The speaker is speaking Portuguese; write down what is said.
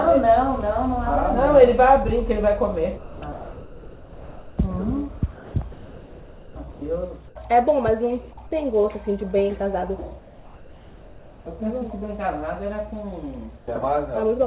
não, não, não, não abre. Tá não, ele vai abrir, que ele vai comer. Ah. Hum. Matheus. É bom, mas não tem gosto assim de bem casado. Eu penso que bem casado era com. Quer mais? É muito bom.